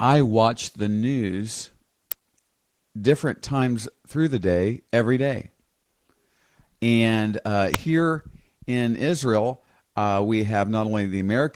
I watch the news different times through the day every day. And uh, here in Israel, uh, we have not only the American